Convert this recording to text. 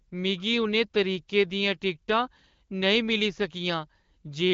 मिगी उ'नें तरीकें दियां टिकटां नेईं मिली सकियां